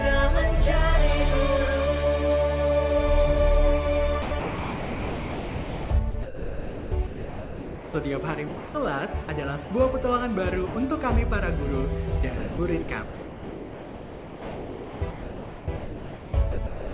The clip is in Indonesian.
Setiap hari kelas adalah sebuah petualangan baru untuk kami para guru dan murid kami.